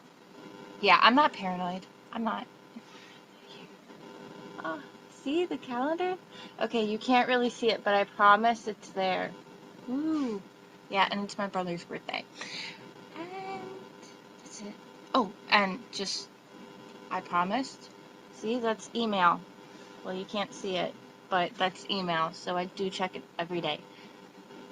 Yeah, I'm not paranoid. I'm not. Oh, see the calendar? Okay, you can't really see it, but I promise it's there. Ooh. Yeah, and it's my brother's birthday. And that's it. Oh, and just, I promised. See, that's email. Well, you can't see it, but that's email, so I do check it every day.